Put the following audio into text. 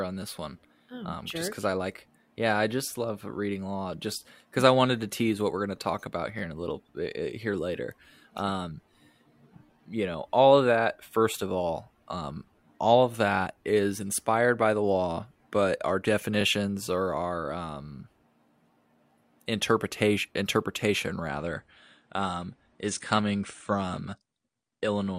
on this one, oh, um, just because I like. Yeah, I just love reading law, just because I wanted to tease what we're gonna talk about here in a little uh, here later. Um, you know, all of that, first of all, um, all of that is inspired by the law, but our definitions or our um, interpretation, interpretation rather, um, is coming from Illinois